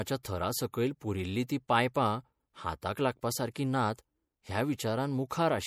थरां सकयल पुरिल्लीं तीं पायपां हाताक लागपासारकीं नात ह्या विचारान मुखार